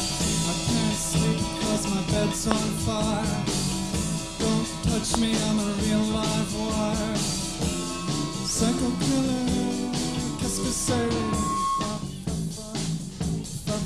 I can't sleep cause my bed's on fire. Don't touch me, I'm a real live wire. Psycho killer, qu'est-ce que c'est?